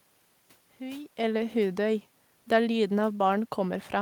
Hui eller Hudøy - der lyden av barn kommer fra.